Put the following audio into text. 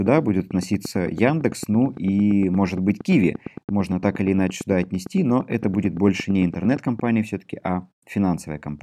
сюда будет относиться Яндекс, ну и, может быть, Киви. Можно так или иначе сюда отнести, но это будет больше не интернет-компания все-таки, а финансовая компания.